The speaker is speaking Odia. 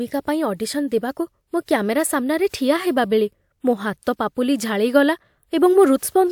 ଭୂମିକା ପାଇଁ ଅଡିସନ୍ ଦେବାକୁ ମୁଁ କ୍ୟାମେରା ସାମ୍ନାରେ ଠିଆ ହେବାବେଳେ, ମୋ ହାତପାପୁଲି ଝାଳେଇଗଲା ଏବଂ ମୋ ହୃଦ୍‌ସ୍ପନ୍ଦନ